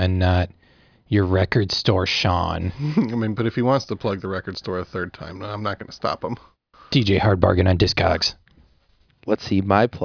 and not your record store, Sean. I mean, but if he wants to plug the record store a third time, I'm not going to stop him. DJ Hard Bargain on Discogs let's see, my